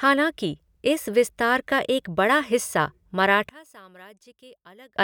हालाँकि, इस विस्तार का एक बड़ा हिस्सा मराठा साम्राज्य के अलग